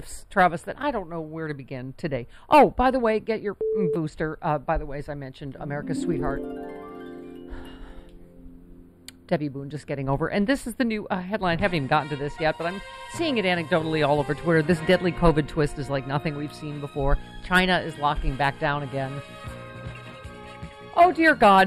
gifts, Travis, that I don't know where to begin today. Oh, by the way, get your booster. Uh, by the way, as I mentioned, America's Sweetheart. Debby Boone just getting over. And this is the new uh, headline. I haven't even gotten to this yet, but I'm seeing it anecdotally all over Twitter. This deadly COVID twist is like nothing we've seen before. China is locking back down again. Oh, dear God.